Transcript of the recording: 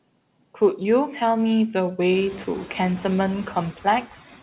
Could YOU Tell Me The Way to Cantonment Complex